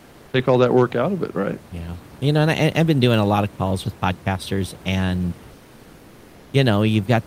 take all that work out of it, right? Yeah. You know, and I, I've been doing a lot of calls with podcasters, and you know, you've got